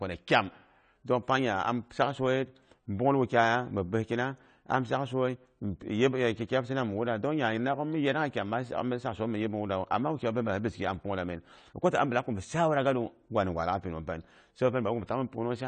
kwa na sosai. Tok pangnya am sak soi yet bung'ul wukyaya mi bəkina, am sak soi, yep ki kyabsina mi wura dong nya naak'ghom yanagha sosai nya min yanangha mi sak soil min yip mu wura wu. Amma wukyaiyom ma pi biski am punguwa min. Ghi kwa ta amɓilak bi kum shawara gat du. Ngwani gwa alak pinung pen. Sabo pen baba ghoni ta'ghini pungnung